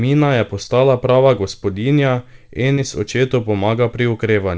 Emina je postala prava gospodinja, Enis očetu pomaga pri okrevanju.